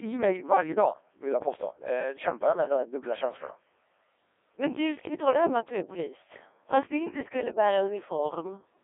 i mig varje dag, vill jag påstå, eh, kämpar jag med de här dubbla känslorna. Men du, ska vi ta det här med att du är polis? Fast du inte skulle bära uniform